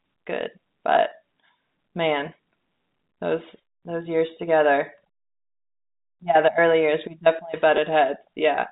good. But man, those those years together, yeah, the early years, we definitely butted heads. Yeah,